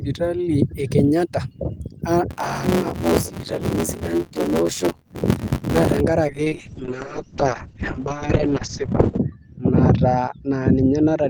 sipitali e Kenyatta aa nabo oosipitalini sidan teele osho naa tenkaraki naata embaare nasipa naa ninye nataretuo